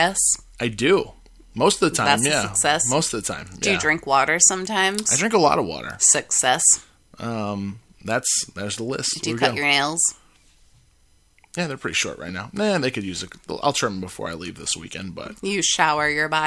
ass? I do. Most of the time, That's yeah. success. Most of the time. Do you drink water sometimes? I drink a lot of water. Success. Um, that's there's the list. Do you cut go. your nails? Yeah, they're pretty short right now. Man, they could use a. I'll trim them before I leave this weekend, but You shower your